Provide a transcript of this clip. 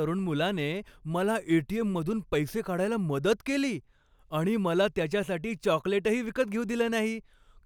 तरुण मुलाने मला ए.टी.एम.मधून पैसे काढायला मदत केली आणि मला त्याच्यासाठी चॉकलेटही विकत घेऊ दिले नाही.